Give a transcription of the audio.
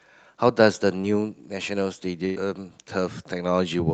how does the new National Stadium turf technology work